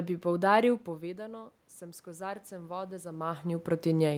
bi poudaril povedano, sem s kozarcem vode zamahnil proti njej.